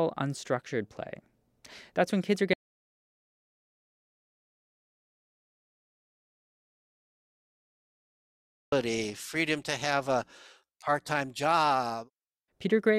unstructured play. That's when kids are getting mobility, freedom to have a part time job. Peter Gray